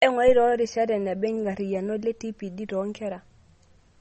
Ing'urai toorishat enba irng'anayio le TPD too nkera.